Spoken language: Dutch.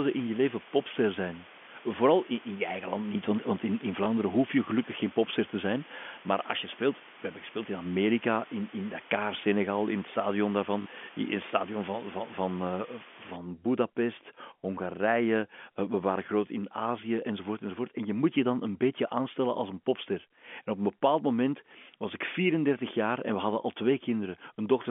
in je leven popster zijn. Vooral in, je eigen land niet, want, want in, in, Vlaanderen hoef je gelukkig geen popster te zijn. Maar als je speelt, we hebben gespeeld in Amerika, in, in Dakar, Senegal, in het stadion daarvan, in het stadion van, van, van, eh, van Budapest, Hongarije, eh, we waren groot in Azië enzovoort enzovoort. En je moet je dan een beetje aanstellen als een popster. En op een bepaald moment was ik 34 jaar en we hadden al twee kinderen. Een dochter